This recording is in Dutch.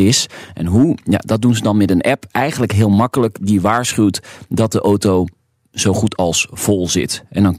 is. En hoe? Ja, dat doen ze dan met een app. Eigenlijk heel makkelijk. Die waarschuwt dat de auto zo goed als vol zit. En dan